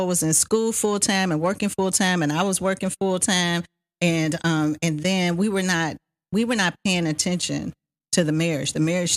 was in school full time and working full time, and I was working full time, and um, and then we were not we were not paying attention to the marriage. The marriage